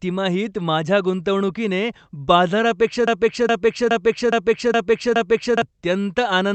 तिमाहीत माझ्या गुंतवणुकीने बाजारापेक्षा अत्यंत आनंद